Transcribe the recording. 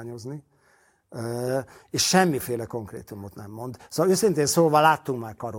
kormányozni és semmiféle konkrétumot nem mond. Szóval őszintén szóval láttunk már